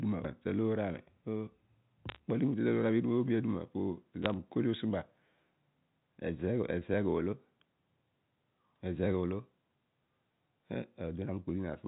ta aloor ami bho idighi kaadon aru moobi aduma abho po ezegh oolo, ami ezegh oolo. Ana ukodi kua